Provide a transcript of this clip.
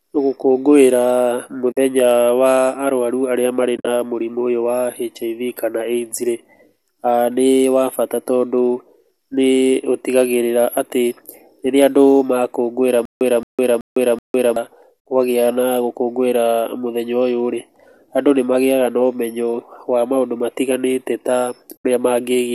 Gũkũngũĩra mũthenya wa arũaru arĩa marĩ na mũrimũ ũyũ wa HIV kana AIDS rĩ nĩ wa bata tondũ nĩũtigagĩrĩra atĩ rĩrĩa andũ makũngũĩra kwagĩa na gũkũngũĩra mũthenya ũyũ rĩ, andũ nĩmagĩyaga na ũmenyo wa maũndũ matiganĩte ta ũrĩa mangĩgitĩra